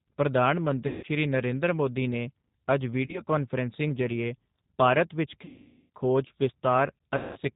ਪ੍ਰਧਾਨ ਮੰਤਰੀ ਸ਼੍ਰੀ ਨਰੇਂਦਰ ਮੋਦੀ ਨੇ ਅੱਜ ਵੀਡਿਓ ਕਾਨਫਰੰਸਿੰਗ ਜ਼ਰੀਏ ਭਾਰਤ ਵਿੱਚਖੇਤੀ ਖੋਜ, ਵਿਸਤਾਰ